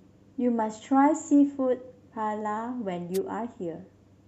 you must try seafood Paella when you are here